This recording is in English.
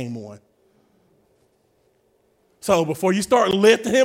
one. So before you start lifting him